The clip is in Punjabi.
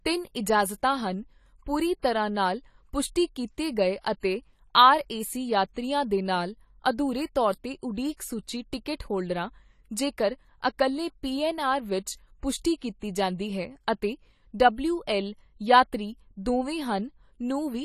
ਤਿੰਨ ਇਜਾਜ਼ਤਾਂ ਹਨ- ਪੂਰੀ ਤਰਾਂ ਨਾਲ ਪੁਸ਼ਟੀ ਕੀਤੀ ਗਏ ਅਤੇ ਆਰ ਏ ਸੀ ਯਾਤਰੀਆਂ ਦੇ ਨਾਲ, ਅਧੂਰੇ ਤੌਰ ਤੇ ਉਡੀਕ ਸੂਚੀ ਟਿਕਟ ਹੋਲਡਰਾਂ, ਜੇਕਰ ਇੱਕਲੇ ਪੀ ਐੱਨ ਆਰ ਵਿੱਚ ਪੁਸ਼ਟੀ ਕੀਤੀ ਜਾਂਦੀ ਹੈ ਅਤੇ ਡਬਲਿਊਐੱਲ ਯਾਤਰੀ ਦੋਵੇਂ ਹਨ, ਨੂੰ ਵੀ